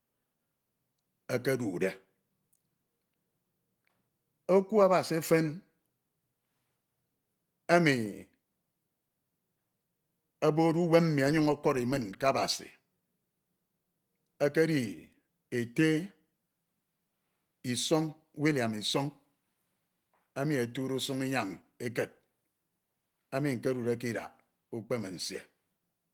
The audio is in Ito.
ekedude. Eku Abasi efan emj obokde uwam onyuñ ọkọri min ke Abasi ekedi ete isọñ William isọñ emi etide ke idak ukpemd nsie